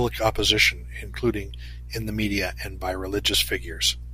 opposition including in the media and by religious figures.